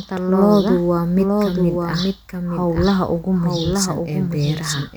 lo'da lo'du waa mid ka mid ah hawlaha ugu muhiimsan ee beeraha.